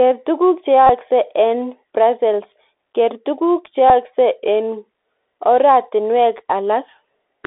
Ger tuguk cheyaakse eng Brussels, ger tuguuk cheyaakse eng koratinweg alak